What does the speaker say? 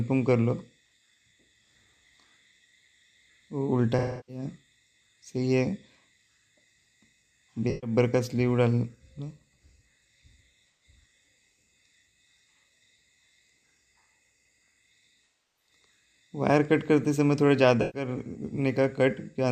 confirm कर लो वो उल्टा या सही है बे रबर का स्लीव डाल वायर कट करते समय थोड़ा ज़्यादा करने का कट के